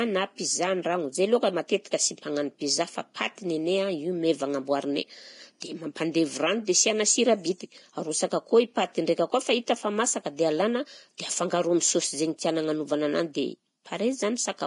an na pizza an-dragno, zay alohaka matetika sy mpagnano pizza fa paty ny anay a io maivagna amboarinay, dia mampandevy rano dia asiana sira bitika, arosaka koa i paty ndraika koa fa hita fa masaka dia alàna dia afangaro amin'ny saosy izaigny tiana agnanovana anany dia paré zany sakafo.